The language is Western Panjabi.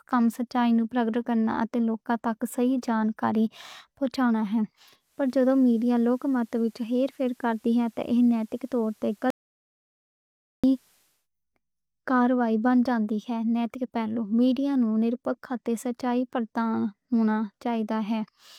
مقصد سچائی نوں اُجاگر کرنا اتے لوکاں تک صحیح جانکاری پہنچانا ہے۔ جے میڈیا لوک مت وچ فیک کر دی ہے، تاں ایہ نیتک طور تے کاروائی بن جاندا ہے۔ نیتک پہلو ایہ کہندا ہے کہ میڈیا نوں سچائی دے نال نِبھاؤ کرنی چاہیدی ہے۔